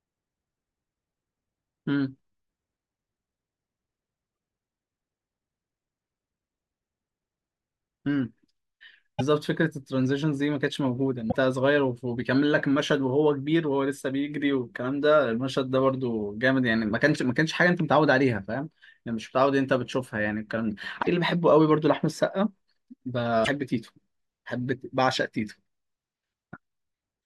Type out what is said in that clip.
امم امم بالظبط فكرة الترانزيشنز دي ما كانتش موجودة ان انت صغير وف- وبيكمل لك المشهد وهو كبير وهو لسه بيجري والكلام ده المشهد ده برضو جامد يعني ما كانش ما كانش حاجة انت متعود عليها فاهم يعني مش متعود انت بتشوفها يعني الكلام ده ايه اللي بحبه قوي برضو لأحمد السقا ب- بحب تيتو بحب بعشق تيتو